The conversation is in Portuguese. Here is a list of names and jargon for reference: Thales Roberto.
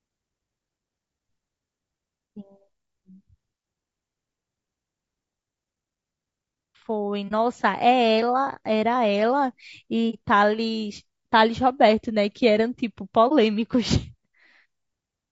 sim. Foi, nossa, é ela, era ela e Thales, Thales Roberto, né? Que eram, tipo, polêmicos.